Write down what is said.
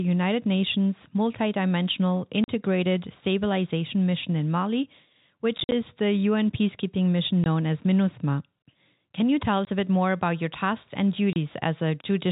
United Nations Multidimensional Integrated Stabilization Mission in Mali, which is the UN peacekeeping mission known as MINUSMA. Can you tell us a bit more about your tasks and duties as a Judicial